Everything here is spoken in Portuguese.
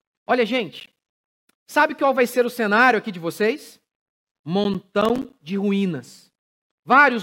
Olha, gente, sabe qual vai ser o cenário aqui de vocês? Montão de ruínas. Vários